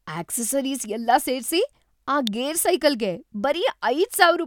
accessories ಎಲ್ಲಾ ಸೇರ್ಸಿ ಆ ಗೇರ್ ಸೈಕಲ್‌ಗೆ ಬರೀ ಐದು ಸಾವಿರ